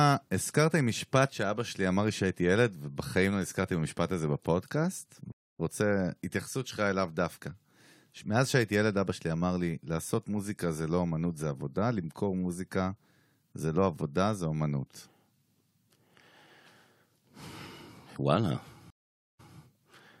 מה, הזכרתי משפט שאבא שלי אמר לי שהייתי ילד, ובחיים לא הזכרתי במשפט הזה בפודקאסט, רוצה התייחסות שלך אליו דווקא. מאז שהייתי ילד, אבא שלי אמר לי, לעשות מוזיקה זה לא אמנות, זה עבודה, למכור מוזיקה זה לא עבודה, זה אמנות. וואלה.